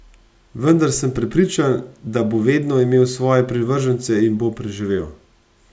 Vendar sem prepričan, da bo vedno imel svoje privržence in bo preživel.